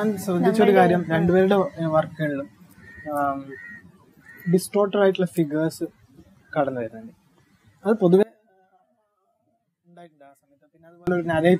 ശ്രദ്ധിച്ചൊരു കാര്യം രണ്ടുപേരുടെ വർക്കുകളിലും ഡിസ്ട്രോട്ടഡ് ആയിട്ടുള്ള ഫിഗേഴ്സ് കടന്നു വരുന്നുണ്ട് അത് പൊതുവെ ഉണ്ടായിട്ടുണ്ട് ആ സമയത്ത് പിന്നെ അതുപോലെ ഒരു നരേറ്റീവ്